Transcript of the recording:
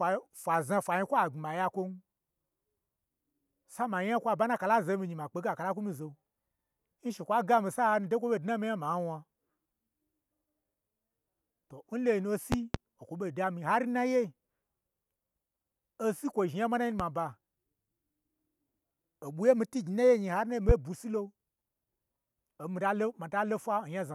lofwa fwazna fwanyi kwa gbmi ma yakwon, sai ma nyakwo aba n na kala zo mii gnyi ma kpege akala kwu mii zo. Nshekwa ga mii sahanu, o do n kwo ɓo dna minya, ma wna, to n loi nu osi, okwoɓo dami, har naye, osi kwo zhni onya manainu n maba, oɓwuye n mii twugnyi naye nyi har n naye mei bwusi lo i omii mita lo fwa nnya